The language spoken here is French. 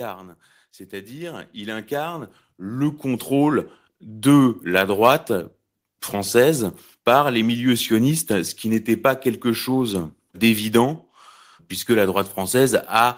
incarne. C'est-à-dire, il incarne le contrôle de la droite française par les milieux sionistes, ce qui n'était pas quelque chose d'évident, puisque la droite française a